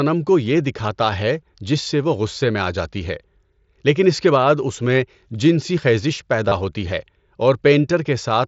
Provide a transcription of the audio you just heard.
صنم کو یہ دکھاتا ہے جس سے وہ غصے میں آ جاتی ہے، لیکن اس کے بعد اس میں جنسی خیزش پیدا ہوتی ہے اور پینٹر کے ساتھ